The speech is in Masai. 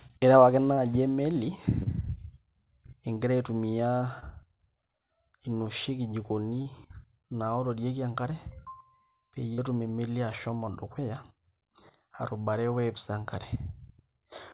Ireu ake naai emeli ingira aitumia inoshi kijikoni naororieki enkare peyie etum emeli ashomo dukuya arubare waves enkare